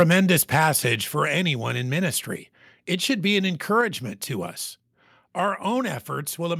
tremendous passage for anyone in ministry it should be an encouragement to us our own efforts will